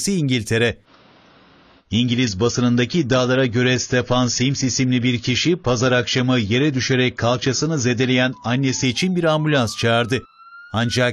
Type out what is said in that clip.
İngiltere. İngiliz basınındaki iddialara göre Stefan Sims isimli bir kişi pazar akşamı yere düşerek kalçasını zedeleyen annesi için bir ambulans çağırdı. Ancak